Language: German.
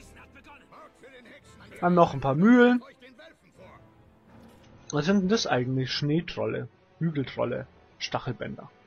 Dann ah, noch ein paar Mühlen. Was sind denn das eigentlich? Schneetrolle, Hügeltrolle, Stachelbänder.